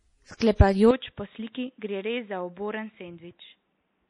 Sklepajoč po sliki, gre res za uboren sendvič.